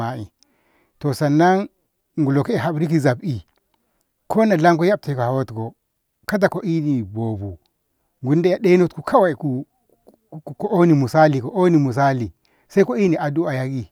ma'i sannan golo ke habri ki zabbi kona lanko yabtitit hawonku kada ko eni bobu gunidai ku ɗenotku ko oni misali ko oni misali saiko eni addu'a yayyi